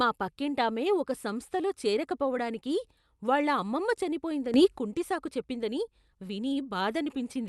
మా పక్కింటామె ఒక సంస్థలో చేరకపోవటానికి వాళ్ళ అమ్మమ్మ చనిపోయిందని కుంటి సాకు చెప్పిందని విని బాధనిపించింది.